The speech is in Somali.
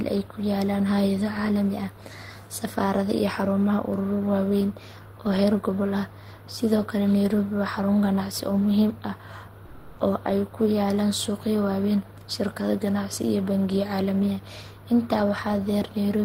ay ku yaallaan hay’ado caalami ah, safaarado, iyo xarumaha ururo waaweyn oo heer gobol ah. Sidoo kale nairobi waa xarun ganacsi oo muhiim ah oo ay ku yaallaan suuqyo waaweyn, shirkado ganacsi, iyo bangiyo caalami ah. Intaa waxaa dheer nairobi